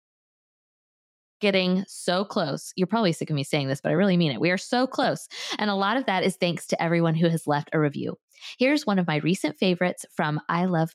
listeners. We are getting so close. You're probably sick of me saying this, but I really mean it. We are so close. And a lot of that is thanks to everyone who has left a review. Here's one of my recent favorites from I Love